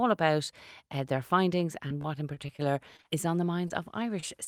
all about uh, their findings and what, in particular, is on the minds of Irish